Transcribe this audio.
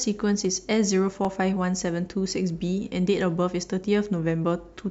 sequence IS S Zero four five one seven two six B and Date of birth IS thirty of November two